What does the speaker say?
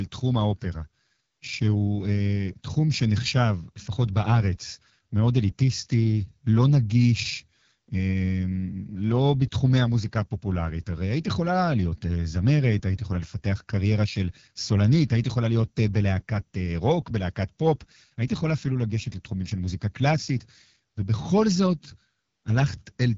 אל תחום האופרה. שהוא אה, תחום שנחשב, לפחות בארץ, מאוד אליטיסטי, לא נגיש, אה, לא בתחומי המוזיקה הפופולרית. הרי היית יכולה להיות אה, זמרת, היית יכולה לפתח קריירה של סולנית, היית יכולה להיות אה, בלהקת אה, רוק, בלהקת פופ, היית יכולה אפילו לגשת לתחומים של מוזיקה קלאסית, ובכל זאת הלכת אל